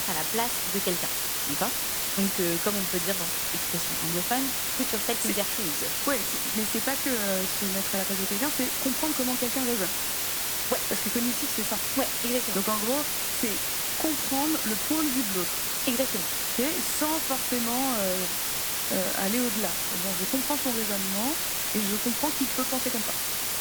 à la place de quelqu'un. D'accord donc, euh, comme on peut dire dans cette expression anglophone, put yourself in their shoes. Oui, mais c'est pas que euh, se mettre à la place de quelqu'un, c'est comprendre comment quelqu'un raisonne. Ouais. Parce que cognitif, c'est ça. Ouais, exactement. Donc, en gros, c'est comprendre le point de vue de l'autre. Exactement. Ok, sans forcément euh, aller au-delà. C'est-à-dire, je comprends son raisonnement et je comprends qu'il peut penser comme ça.